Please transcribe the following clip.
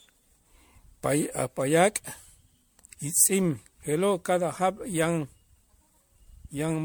pay a' päyak y tziim je'lo' cada jaab' yan yan